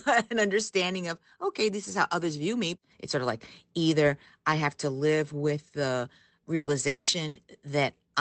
an understanding of, okay, this is how others view me. It's sort of like either I have to live with the realization that